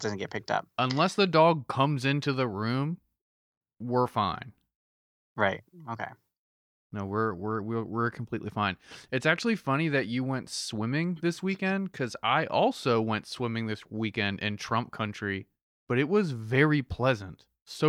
doesn't get picked up. Unless the dog comes into the room, we're fine. Right. Okay. No, we're we're we're we're completely fine. It's actually funny that you went swimming this weekend because I also went swimming this weekend in Trump country, but it was very pleasant.